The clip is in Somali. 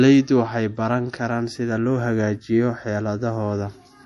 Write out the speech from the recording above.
waxay baran karaan sida loo hagaajiyo xeeladahooda.